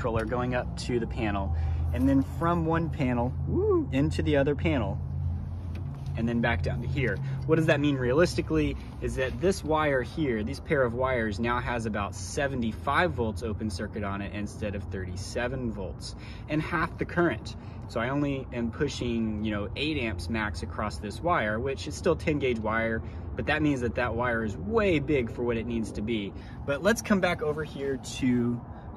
controller going up to the panel. And then from one panel woo, into the other panel, and then back down to here. What does that mean realistically is that this wire here, these pair of wires now has about 75 volts open circuit on it instead of 37 volts and half the current. So I only am pushing, you know, 8 amps max across this wire, which is still 10 gauge wire, but that means that that wire is way big for what it needs to be. But let's come back over here to